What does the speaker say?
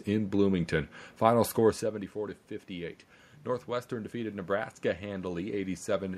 in Bloomington. Final score 74 to 58. Northwestern defeated Nebraska handily 87